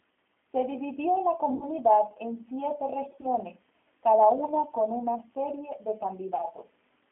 Se dividió la comunidad en siete regiones, cada una con una serie de candidatos.